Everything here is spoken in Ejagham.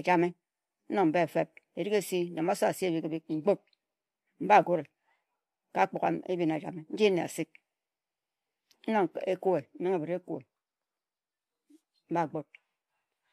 nkak nee etat chang yor abe ha. Nkok ebhe feb, nyam-oso asi ebek-ebek mgut mba gurie ka ebhin ejame nji nne asik. Nok eku-wen-dinghi me se eku-we.